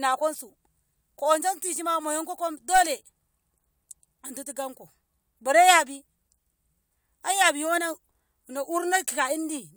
nakonsu konsu tishe moyonko koi dole a ditu gamko bare yabi ai yabi ona- na urno aka indi